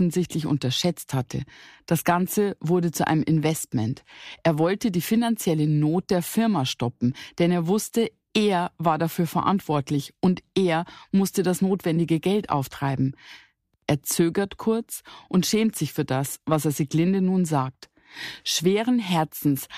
offensichtlich unterschätzt hatte. Das Ganze wurde zu einem Investment. Er wollte die finanzielle Not der Firma stoppen, denn er wusste, er war dafür verantwortlich und er musste das notwendige Geld auftreiben. Er zögert kurz und schämt sich für das, was er Siglinde nun sagt. Schweren Herzens